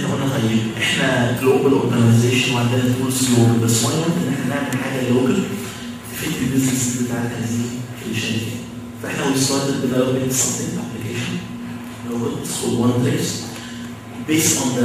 احنا قلنا طيب احنا جلوبال اورجنايزيشن وعندنا تولز جلوبال بس واي نوت ان احنا نعمل حاجه لوكال تفيد البيزنس بتاع هذه الشركه فاحنا وي ستارتد ديفلوبينج سمثينج ابلكيشن لوكال اتس كول وان بليس based on the